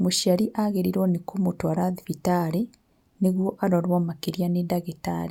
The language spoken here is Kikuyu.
mũciari agĩrĩirwo nĩ kũmũtwara thibitarĩ, nĩguo arorwo makĩria nĩ ndagĩtarĩ,